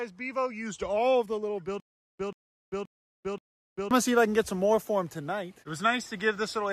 Bevo used all of the little building gonna see if I can get some more for him tonight. It was nice to give this little